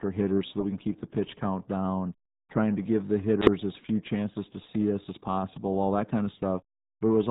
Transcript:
hitters so that we can keep the pitch count down, trying to give the hitters as few chances to see us as possible, all that kind of stuff. But it was